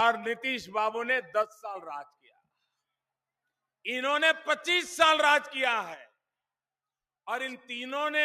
और नीतीश बाबू ने दस साल राज किया इन्होंने पच्चीस साल राज किया है और इन तीनों ने